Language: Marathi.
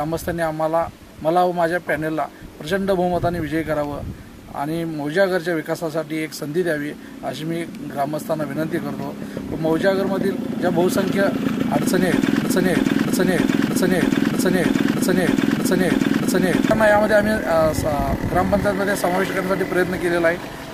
ग्रामस्थांनी आम्हाला मला व माझ्या पॅनेलला प्रचंड बहुमताने विजयी करावं आणि मौजागरच्या विकासासाठी एक संधी द्यावी अशी मी ग्रामस्थांना विनंती करतो मौजागरमधील ज्या बहुसंख्य अडचणी आहेत वर्गांना यामध्ये आम्ही ग्रामपंचायतमध्ये समाविष्ट करण्यासाठी प्रयत्न केलेला आहे